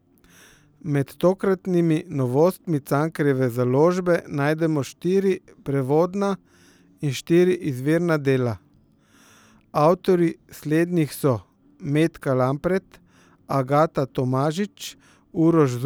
Med tokratnimi novostmi Cankarjeve založbe najdemo štiri prevodna in štiri izvirna dela, avtorji slednjih so Metka Lampret, Agata Tomažič, Uroš